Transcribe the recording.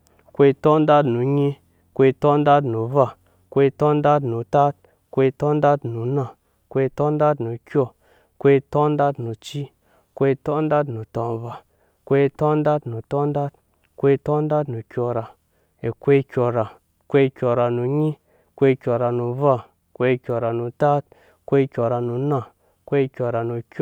eko otɔndat no onyi eko otɔndat no ova eko otɔndat no otat eko otɔndat no onna eko otɔndat no okyɔ eko otɔndat no oci eko otɔndat no otɔnva eko otɔndat no otɔndat eko otɔndat no okyɔra eko okyɔra, eko kyɔra no onyi eko kyɔra no ova eko kyɔra no otat eko kyɔra no onna eko kyɔra no okyɔ